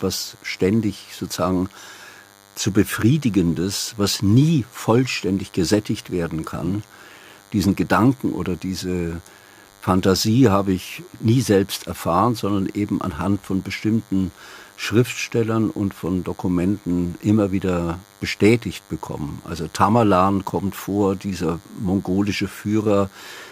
etwas ständig sozusagen zu befriedigendes, was nie vollständig gesättigt werden kann. Diesen Gedanken oder diese Fantasie habe ich nie selbst erfahren, sondern eben anhand von bestimmten Schriftstellern und von Dokumenten immer wieder bestätigt bekommen. Also Tamerlan kommt vor, dieser mongolische Führer,